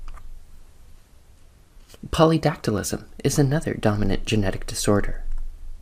Polydactylism is another dominant genetic disorder.